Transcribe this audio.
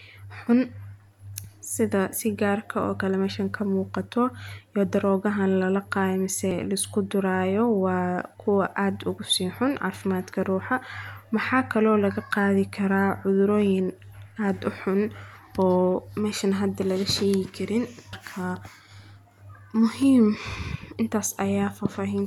xun sidha sigaarka oo kale meshan kamuuqato iyo daroogaha lalaqaaya mise liskuduraayo waa kuwa aad ugusiixun caafimadka ruuxa. Maxaa kale oo lagaqaadhi Kara cudhurooyin aad uxun oo meshan hada lagasheegi Karin marka muhiim intaas ayaa faafahinta